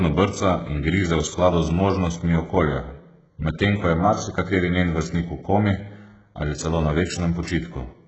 brca in grize v skladu z zmožnostmi okolja, medtem ko je marsikateri njen vrstnik v komi ali celo na večnem počitku.